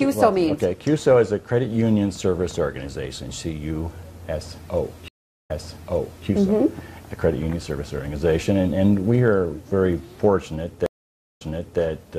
CUSO well, means? Okay, CUSO is a credit union service organization. C U S O CUSO. Mm -hmm a credit union service organization. And, and we are very fortunate that